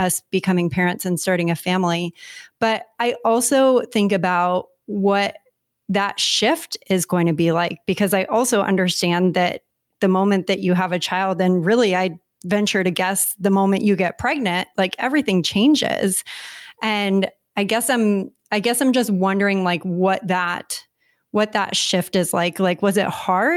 us becoming parents and starting a family. But I also think about what that shift is going to be like because I also understand that the moment that you have a child and really I venture to guess the moment you get pregnant like everything changes and I guess I'm I guess I'm just wondering like what that what that shift is like. Like, was it hard?